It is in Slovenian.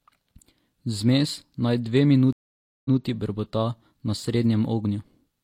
Zmes naj dve minuti brbota na srednjem ognju.